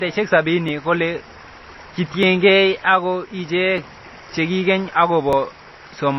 70% kolen kole kitiekei ako ichet cheingen akopo